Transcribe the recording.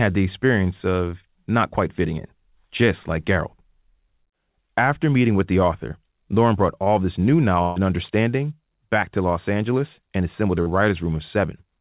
had the experience of not quite fitting in, just like Geralt. After meeting with the author, Lauren brought all this new knowledge and understanding back to Los Angeles and assembled a writer's room of seven.